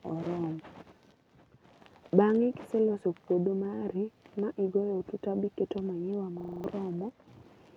orom. Bang'e kiseloso puodho mari ma igoro matuta ma iketo manyiwa moromo,